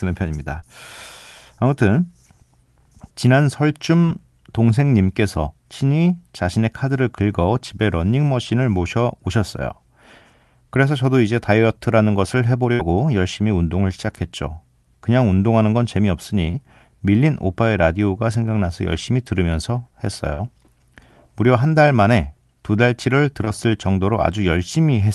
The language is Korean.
쓰는 편입니다. 아무튼 지난 설쯤 동생님께서 친히 자신의 카드를 긁어 집에 런닝머신을 모셔 오셨어요. 그래서 저도 이제 다이어트라는 것을 해보려고 열심히 운동을 시작했죠. 그냥 운동하는 건 재미없으니 밀린 오빠의 라디오가 생각나서 열심히 들으면서 했어요. 무려 한 달 만에 두 달치를 들었을 정도로 아주 열심히